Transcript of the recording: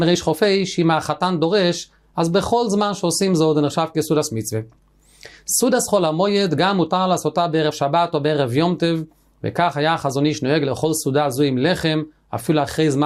איש חופי שאם החתן דורש, אז בכל זמן שעושים זאת זה נחשב כסודס מצווה. סודס חול המויד גם מותר לעשותה בערב שבת או בערב יום טב, וכך היה החזון איש נוהג לאכול סעודה זו עם לחם, אפילו אחרי זמן